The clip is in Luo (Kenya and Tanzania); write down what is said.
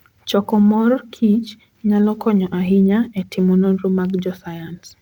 Choko mor kich nyalo konyo ahinya e timo nonro mag josayans.